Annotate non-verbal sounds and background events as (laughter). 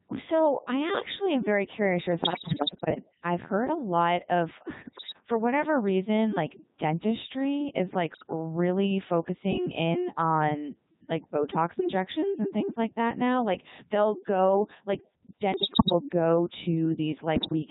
So, I actually am very curious your thoughts on this, but I've heard a lot of (laughs) for whatever reason like dentistry is like really focusing in on like Botox injections and things like that now. Like they'll go like dentists will go to these like